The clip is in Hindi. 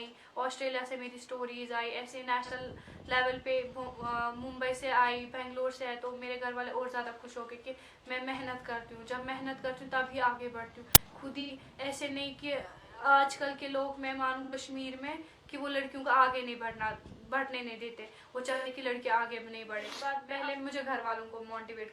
ऑस्ट्रेलिया से मेरी स्टोरीज आई ऐसे नेशनल लेवल पे मुंबई से आई बेंगलोर से आई तो मेरे घर वाले और ज़्यादा खुश हो गए कि मैं मेहनत करती हूँ जब मेहनत करती हूँ तभी आगे बढ़ती हूँ खुद ऐसे नहीं कि आजकल के लोग मैं मानूँ कश्मीर में कि वो लड़कियों को आगे नहीं बढ़ना बढ़ने नहीं देते वो चाहते कि लड़के आगे भी नहीं बढ़े पहले मुझे घर वालों को मोटिवेट